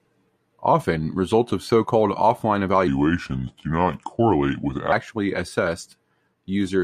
Often, results of so-called offline evaluations do not correlate with actually assessed